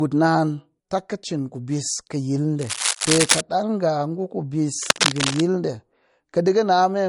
lukut naan, tap kɨ cin kubis kɨ yil ɗe, pe kaɗang nga ngu ɓis yi yil ɗe kɨ ɗikɨ